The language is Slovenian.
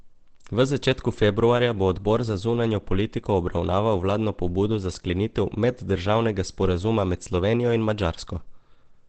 V začetku februarja bo Odbor za zunanjo politiko obravnaval vladno pobudo za sklenitev meddržavnega sporazuma med Slovenijo in Madžarsko.